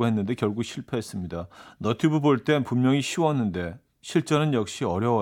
했는데 결국 실패했습니다. 너튜브 볼 땐 분명히 쉬웠는데 실전은 역시 어려워요.